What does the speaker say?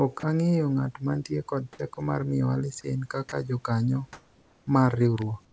ok ang'eyo ng'at mantie kod teko mar miyowa lesen kaka jokanyo mar riwruok